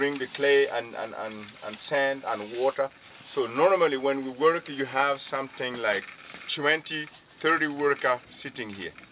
bring the clay and, and, and, and sand and water. So normally when we work, you have something like 20, 30 worker sitting here.